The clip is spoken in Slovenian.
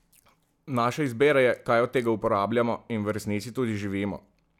Naša izbira je, kaj od tega uporabljamo in v resnici tudi živimo!